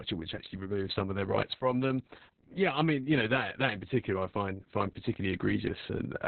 which actually removes some of their rights from them. Yeah, I mean, you know that that in particular, I find find particularly egregious, and,